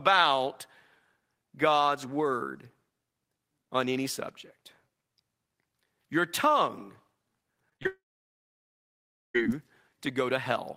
about God's word on any subject. Your tongue your you to go to hell.